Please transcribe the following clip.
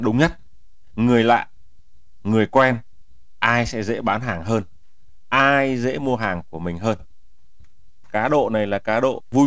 đúng nhất người lạ người quen ai sẽ dễ bán hàng hơn ai dễ mua hàng của mình hơn cá độ này là cá độ vui